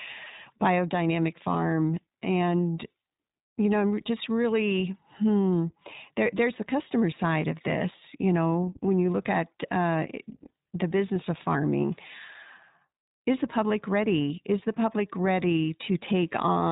biodynamic farm. And you know, I'm just really, hmm, there, there's the customer side of this. You know, when you look at uh, the business of farming, is the public ready? Is the public ready to take